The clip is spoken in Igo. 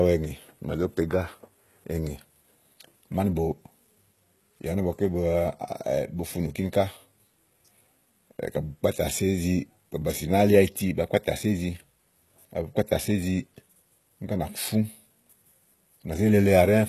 wɛŋè, bà zo po igá eŋé amánìbo ùnyì ani ígbɔ bo funù kíni ká ka bùú kpàtà so ízi, bɔ̀sì nàáa li ayiti bàa kpatà so ízi kayi bùú kpatà so ízi úni ká nà fù bà zé leleà ɖɛ́ɛ́